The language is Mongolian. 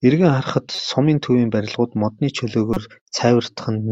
Эргэн харахад сумын төвийн барилгууд модны чөлөөгөөр цайвартах нь нэн